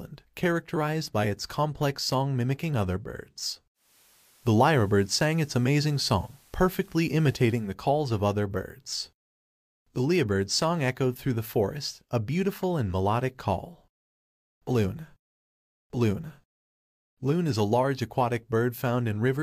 characterized by its complex song mimicking other birds. The lyrebird sang its amazing song, perfectly imitating the calls of other birds. The lyrebird's song echoed through the forest, a beautiful and melodic call. Loon. Loon. Loon is a large aquatic bird found in rivers